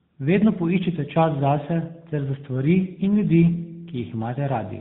Vedno poiščite čas zase ter za stvari in ljudi, ki jih imate radi.